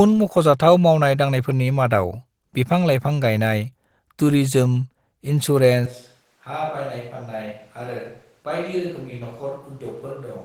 मख'जाथाव मावनाय-दांनायफोरनि मादाव बिफां-लाइफां गायनाय, टुरिजम, इन्सुरेन्स, हा बायनाय-फाननाय आरो बायदि रोखोमनि नखर उद्यगफोर दं।